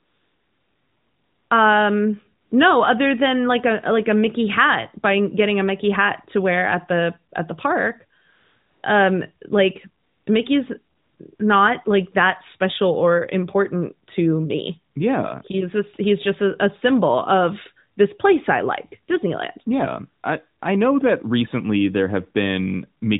um, no, other than like a, like a Mickey hat by getting a Mickey hat to wear at the, at the park. Um, like Mickey's not like that special or important to me. Yeah. He's this he's just a, a symbol of this place I like, Disneyland. Yeah. I I know that recently there have been Mickey